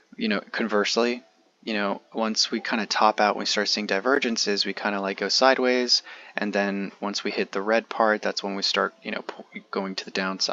You know, conversely, you know, once we kind of top out, we start seeing divergences, we kind of like go sideways. And then once we hit the red part, that's when we start, you know, going to the downside.